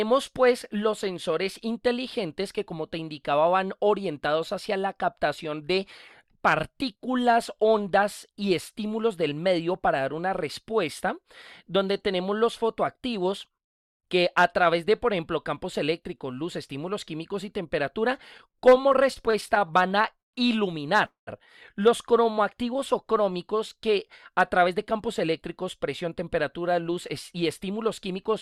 Tenemos pues los sensores inteligentes que como te indicaba van orientados hacia la captación de partículas, ondas y estímulos del medio para dar una respuesta, donde tenemos los fotoactivos que a través de, por ejemplo, campos eléctricos, luz, estímulos químicos y temperatura, como respuesta van a iluminar los cromoactivos o crómicos que a través de campos eléctricos, presión, temperatura, luz y estímulos químicos